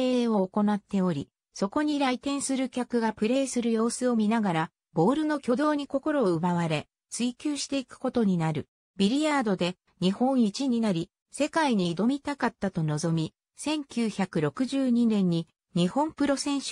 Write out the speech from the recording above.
営を行っており、そこに来店する客がプレイする様子を見ながら、ボールの挙動に心を奪われ、追求していくことになる。ビリヤードで日本一になり、世界に挑みたかったと望み、1962年に日本プロ選手